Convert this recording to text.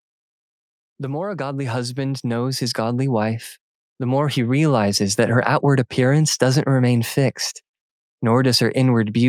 The more a godly husband knows his godly wife, the more he realizes that her outward appearance doesn't remain fixed, nor does her inward